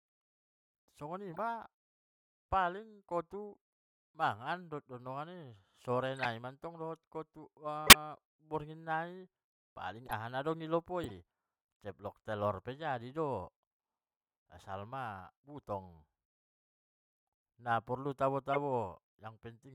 Dongan dongan marcarito-carito, sambil mangan minum na air putih ma, pokokna tong kan marcarito-marcarito mattong dohot dongan-dongan sude na aha nadong isi, masalah na i kampung pe mai caritoon doma sude, attong kombur ma dohot mangan, mangan dohot dongan-dongan i ma mar gule bulung gadung, dohot rondang dohot, sambal tuktuk disi masude i, marsuo dohot dongan nasu unjung marsuo, marsuo, jadi ma aha mattong disi sude